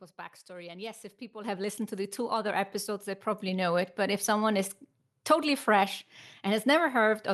backstory. And yes, if people have listened to the two other episodes, they probably know it. But if someone is totally fresh and has never heard of